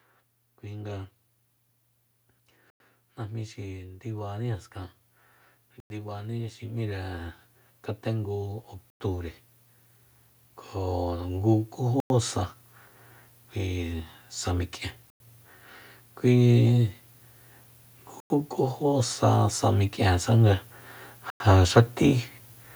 kuinga najmíxi ndibaní jaskan ndibani xi m'íre katengu octubre kjo ngu ku jo sa kui samik'ien kui ngu ku jo sa samik'iensa nga ja xati-